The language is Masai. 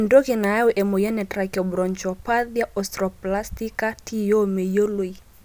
entoki nayau emoyian e tracheobronchopathia osteoplastica (TO) meyioloi.